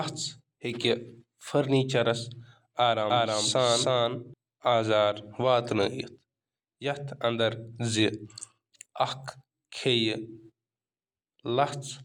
گردِ کرنہٕ خٲطرٕ ہیٚکِو تُہۍ مایکرو فایبر کپرُک استعمال کٔرِو، باقٲعدٕگی سان گردِ کٔرِو، ڈسٹر ویکیوم استعمال کٔرِو۔